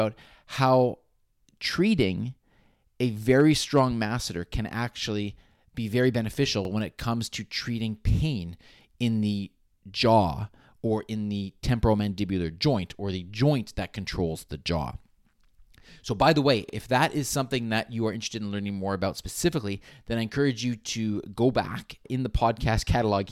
about how treating a very strong masseter can actually be very beneficial when it comes to treating pain in the jaw or in the temporomandibular joint or the joint that controls the jaw. So, by the way, if that is something that you are interested in learning more about specifically, then I encourage you to go back in the podcast catalog